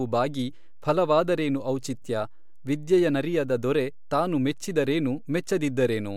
ಬಾಗಿ ಫಲವಾದರೇನುಔಚಿತ್ಯ ವಿದ್ಯೆಯನರಿಯದ ದೊರೆ ತಾನುಮೆಚ್ಚಿದರೇನು ಮೆಚ್ಚದಿದ್ದರೇನು